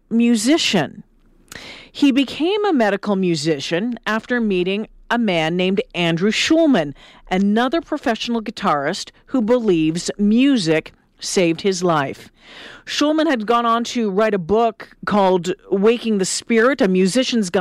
musician. He became a medical musician after meeting a man named Andrew Schulman, another professional guitarist who believes music saved his life. Schulman had gone on to write a book called Waking the Spirit, a musician's